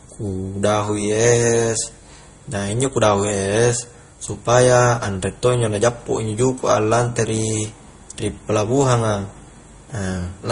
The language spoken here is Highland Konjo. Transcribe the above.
ku dahui es, na injo ku dahui es supaya anre to injo na jappo injo juku a lante ri-ri palabuhanga